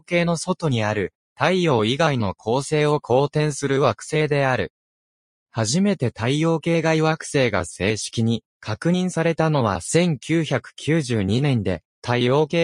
系の外にある、太陽以外の恒星を公転する惑星である。初めて太陽系外惑星が正式に確認されたのは1992年で、太陽系